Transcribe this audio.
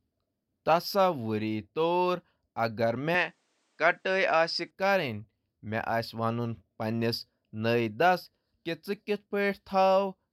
تصور کٔرِو، مےٚ چھُ مَس کاسنہٕ یِوان، تہٕ مےٚ چھُ یہِ بیان کرُن زِ بہٕ کُس انداز چھُس یژھان۔ بہٕ